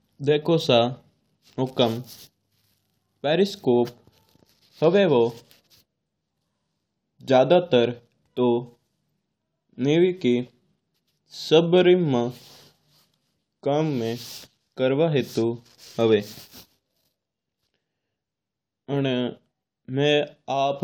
देखो सा हुकम पेरिस्कोप होवो हूवो ज्यादा तू नया री मैना करवा हेतो आवा। उन्न मा आप